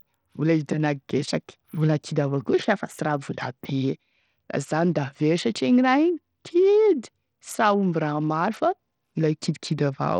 vola hividianagny getraky vola kidy avao koa sa fa sy raha vola be laha sy izany da very satria igny raha igny kidy sy raha omby raha maro fa vola kidikidy avao